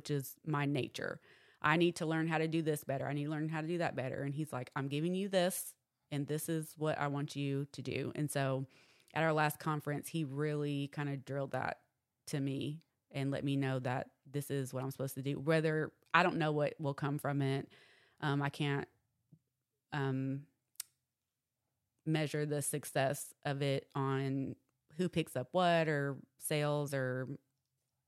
which is my nature. I need to learn how to do this better. I need to learn how to do that better. And He's like, I'm giving you this, and this is what I want you to do. And so at our last conference, He really kind of drilled that to me and let me know that this is what I'm supposed to do. Whether I don't know what will come from it, um, I can't um, measure the success of it on who picks up what or sales or